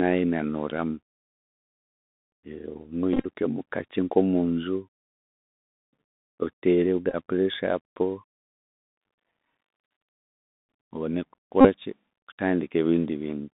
naayenanuuramu obumwe oirukemu kakye nk'omunju oteere bwa pureeshapu, obone kukoraki, kutandika ebindi bintu